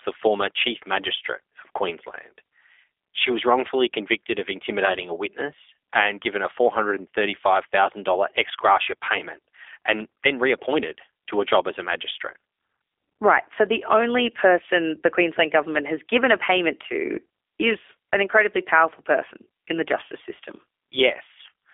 the former Chief Magistrate of Queensland. She was wrongfully convicted of intimidating a witness and given a $435,000 ex gratia payment and then reappointed to a job as a magistrate. Right. So the only person the Queensland government has given a payment to is an incredibly powerful person in the justice system. Yes.